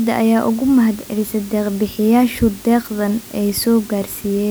ayaa uga mahad celisay deeq bixiyayashu deeqdan ay soo gaarsiiyeen.